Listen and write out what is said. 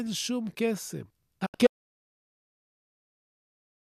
שום קסם. הקסם